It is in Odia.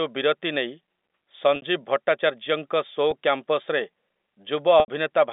ବିରତି ନେଇ ସଞ୍ଜୀବ ଭଟ୍ଟାଚାର୍ଯ୍ୟଙ୍କ ଶୋ 'କ୍ୟାମ୍ପସ୍'ରେ ଯୁବ ଅଭିନେତା